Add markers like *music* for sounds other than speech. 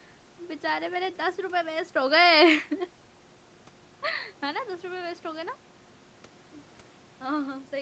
बेचारे मेरे दस रुपए वेस्ट हो गए *laughs* है ना दस रुपए वेस्ट हो गए ना हाँ हाँ सही